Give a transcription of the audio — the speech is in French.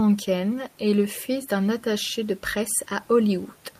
Franken est le fils d'un attaché de presse à Hollywood.